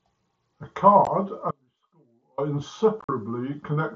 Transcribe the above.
Eccard and are inseparably connected